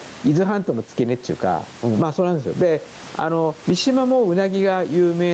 伊豆半島の付け根っていうか、うん、まあ、そうなんですよ。で、あの、三島もうなぎが有名